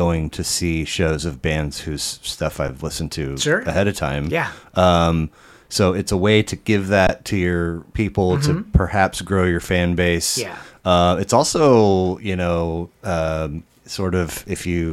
going to see shows of bands whose stuff I've listened to sure. ahead of time. Yeah. Um, so it's a way to give that to your people mm-hmm. to perhaps grow your fan base. Yeah. Uh, it's also, you know, um, sort of if you